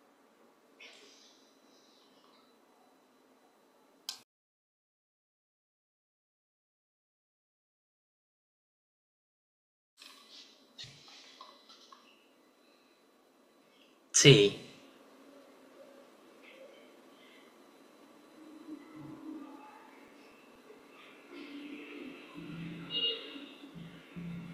Sí,